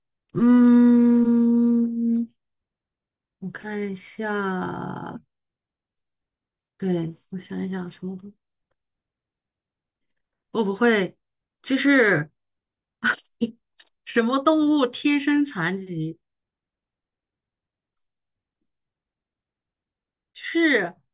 嗯，我看一下，对，我想一想什么动物，我不会，就是什么动物天生残疾。就是